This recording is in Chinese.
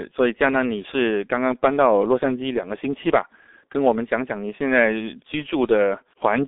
所以佳南你是刚刚搬到洛杉矶两个星期吧？跟我们讲讲你现在居住的环